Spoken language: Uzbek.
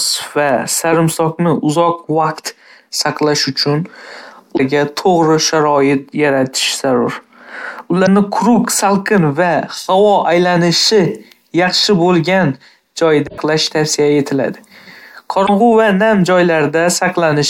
va sarimsoqni uzoq vaqt saqlash uchun ularga to'g'ri sharoit yaratish zarur. Ularni quruq, salqin va havo aylanishi yaxshi bo'lgan joyda saqlash tavsiya etiladi. Qorong'i va nam joylardan saqlanish